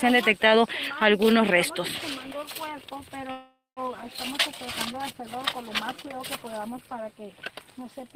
se han detectado algunos restos. Estamos Quemando el cuerpo, pero estamos tratando de hacerlo con lo más cuidado que podamos para que no se